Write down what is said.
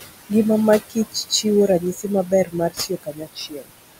Ngima mag kichchiwo ranyisi maber mar tiyo kanyachiel.